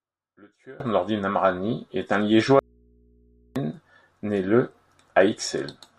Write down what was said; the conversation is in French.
Le tueur, Nordine Amrani, est un Liégeois marocaine né le à Ixelles.